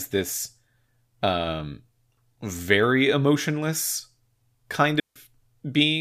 this um, very emotionless kind of being